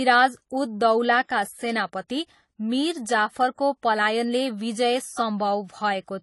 सिराज उद दौलाका सेनापति मिर जाफरको पलायनले विजय सम्भव भएको